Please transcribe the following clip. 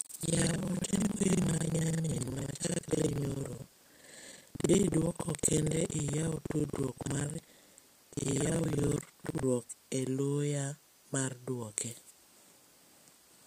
Yaw ote mbui mag nyaminwa chakre nyoro, di duoko kende iyaw tudruok mar iyaw yor tudruok e loya mar duoke.